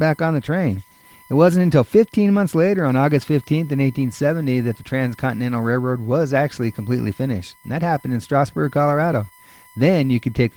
back on the train. It wasn't until 15 months later, on August 15th in 1870, that the Transcontinental Railroad was actually completely finished. And that happened in Strasburg, Colorado. Then you could take the